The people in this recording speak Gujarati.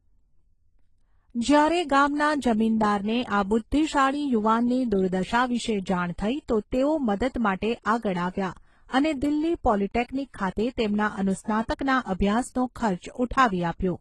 જ્યારે ગામના જમીનદારને આ બુદ્ધિશાળી યુવાનની દુર્દશા વિશે જાણ થઈ તો તેઓ મદદ માટે આગળ આવ્યા અને દિલ્હી પોલિટેકનિક ખાતે તેમના અનુસ્નાતકના અભ્યાસનો ખર્ચ ઉઠાવી આપ્યો.